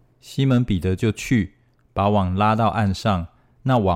西门彼得就去把网拉到岸上，那网